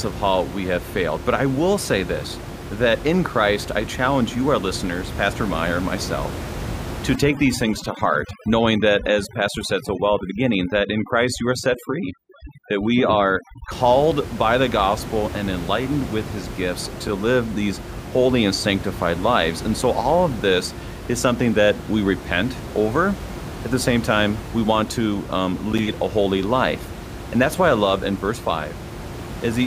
of how we have failed, but I will say this that in Christ, I challenge you, our listeners, Pastor Meyer and myself, to take these things to heart, knowing that, as Pastor said so well at the beginning, that in Christ you are set free, that we mm-hmm. are called by the gospel and enlightened with his gifts to live these holy and sanctified lives. And so, all of this is something that we repent over. At the same time, we want to um, lead a holy life. And that's why I love in verse 5 is he